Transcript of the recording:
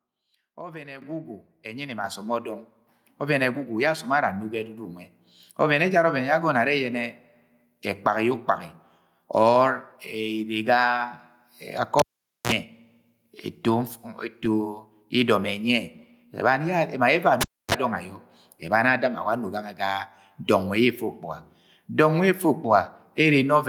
ọvẹn egwugwu ẹnyi ni ma asọm ara ano ga ẹdudu nwe. Ọvẹn ejara ye agonọ are yẹnẹ ẹkagi ye ukpagi or ere ga ake ye, eto idọm ẹnyi ye abani ya ema ye ẹvoi ano dọng ayọ, abani ye ada mo awa ano ga dọng nwe ye ẹrẹ ẹfẹ ukpuga dọng nwe ẹrẹ efd ukpuga ere eno